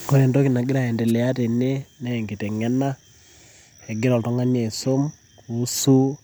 Ore entoki nagira aendelea tene, naa enkiteng'ena egira oltung'ani aisum kuhusu